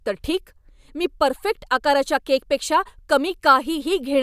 तर ठीक. मी परफेक्ट आकाराच्या केकपेक्षा कमी काहीही घेणार